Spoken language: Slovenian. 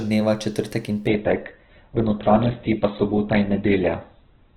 dneva četrtek in petek, v notranjosti pa sobota in nedelja.